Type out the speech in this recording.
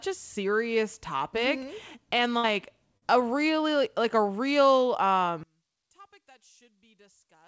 a serious topic mm-hmm. and like a really like a real um topic that should be discussed yeah.